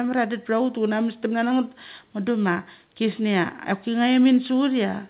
det patha ut una mestemna na ngat. Mudie ma kisngia choki nga chom insuchut chia